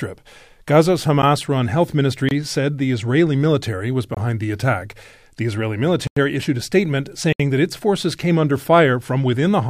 Strip. Gaza's Hamas run health ministry said the Israeli military was behind the attack. The Israeli military issued a statement saying that its forces came under fire from within the